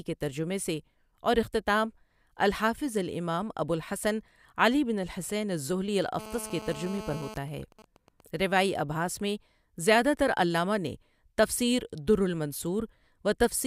کے ترجمہ سے اور اختتام الحافظ الامام ابوالحسن علی بن الحسین الذھلی الافطس کے ترجمہ پر ہوتا ہے روائی ابحاث میں زیادہ تر علامہ نے تفسیر در المنثور و تفسیر